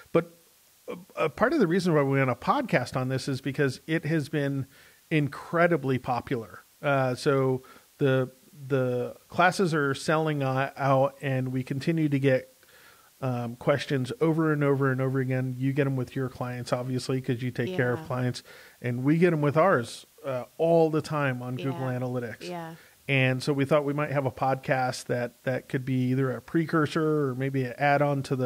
But part of the reason why we on a podcast on this is because it has been incredibly popular. Uh, so the the classes are selling out, and we continue to get um, questions over and over and over again. You get them with your clients, obviously, because you take yeah. care of clients, and we get them with ours uh, all the time on yeah. Google Analytics. Yeah. And so we thought we might have a podcast that that could be either a precursor or maybe an add-on to